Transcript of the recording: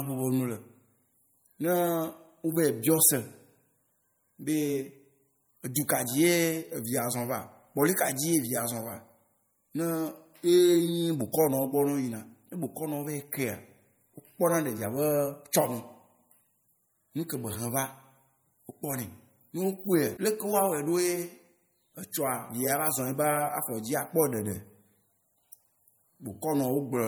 be nu le. Ne wó vayi biɔ se be edu ka dzi ye eviya zɔ̃ va? Kpɔ̃li ka dzi ye eviya zɔ̃ va? Ne- ye nyi bokɔnɔ wó gbɔ wó yina. Ne bokɔnɔ wó vayi kɛa, wó kpɔ na ɖevia be tsɔme. Nu ke be hẽ va, wó kpɔ nɛ. Ne wó kpɔɛa, leke wóa wɔe ɖo ye etsɔa, viya ava zɔ̃ ye be afɔ dzi, a kpɔ ɖeɖe? Bokɔnɔ wó gblɔ